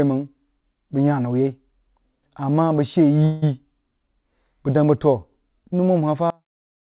waí mang bəg yahn nou yai amah bəg shee yi bəg dang bəg th noumum hah fah